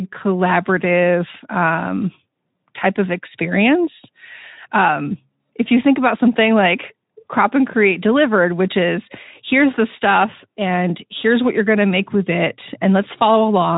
collaborative um, type of experience. Um, if you think about something like Crop and Create delivered, which is here's the stuff and here's what you're going to make with it, and let's follow along.